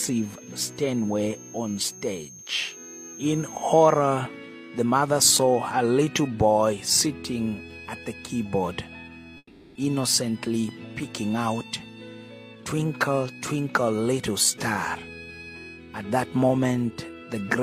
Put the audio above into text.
Steinway on stage. In horror, the mother saw her little boy sitting at the keyboard, innocently picking out Twinkle, Twinkle, Little Star. At that moment, the